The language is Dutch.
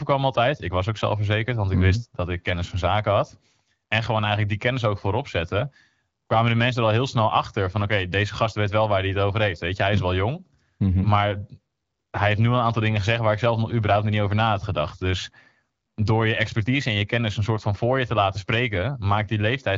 overkwam altijd, ik was ook zelfverzekerd, want ik mhm. wist dat ik kennis van zaken had. En gewoon eigenlijk die kennis ook voorop zetten, kwamen de mensen er al heel snel achter van: oké, deze gast weet wel waar hij het over heeft. Weet je, hij is mhm. wel jong, maar hij heeft nu een aantal dingen gezegd waar ik zelf nog überhaupt niet over na had gedacht. Dus door je expertise en je kennis een soort van voor je te laten spreken, maakt die leeftijd